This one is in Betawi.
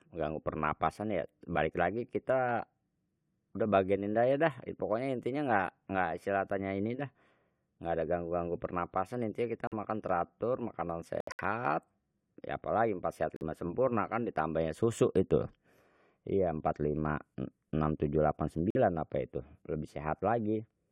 yang menggangu pernapasan ya balik lagi kita dah bagenin aja dah pokoknya intinya nggak nggak ini dah nggak ada ganggu ganggu pernapasan intinya kita makan teratur, makanan sehat ya apalagi empat sehat lima sempurna kan ditambahnya susu itu, iya empat lima enam tujuh delapan sembilan ape tuh lebih sehat lagi